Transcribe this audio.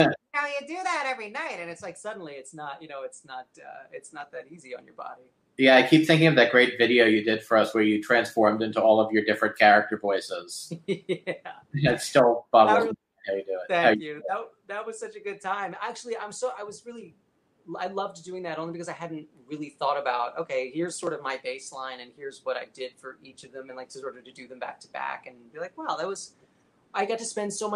you do that every night, and it's like suddenly it's not, you know, it's not, uh, it's not that easy on your body. Yeah, I keep thinking of that great video you did for us where you transformed into all of your different character voices. yeah, it's still boggles. How you doing? Thank you. you. That, that was such a good time. Actually, I'm so I was really I loved doing that only because I hadn't really thought about okay, here's sort of my baseline and here's what I did for each of them and like to sort of to do them back to back and be like, wow, that was I got to spend so